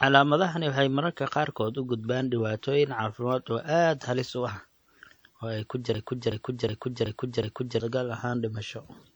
Calaamadahani waxay mararka qaarkood u gudbaan dhibaatooyin caafimaad oo aad halis u ah, oo ay ku jiraan suurtagal ahaan dhimasho.